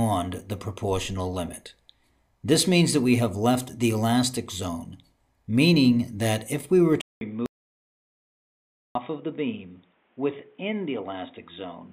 beyond the proportional limit. This means that we have left the elastic zone, meaning that if we were to remove off of the beam within the elastic zone,